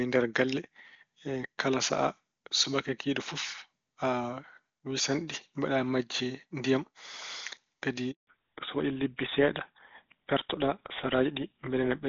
e nder galle, kala sahaa, suubaka e kikiiɗe fof, a wisan ɗi, mbaɗa e majji ndiyam. Kadi so waɗi lebbi seeɗa, peertoɗa saraaji ɗi mbele ina